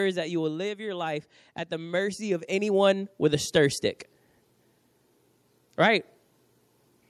that you will live your life at the mercy of anyone with a stir stick. Right?